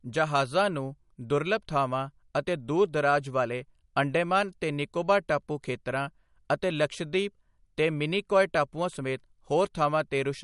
ਜਹਾਜ਼ਾਂ ਨੂੰ ਦੁਰਲਭ ਥਾਵਾਂ ਅਤੇ ਦੂਰ ਦਰਾਜ ਵਾਲੇ ਅੰਡੇਮਾਨ ਤੇ ਨਿਕੋਬਾਰ ਟਾਪੂ ਖੇਤਰਾਂ ਅਤੇ ਲਕਸ਼ਦੀਪ ਤੇ ਮਿਨੀਕੌਇ ਟਾਪੂਆਂ ਸਮੇਤ ਹੋਰ ਥਾਵਾਂ ਤੇ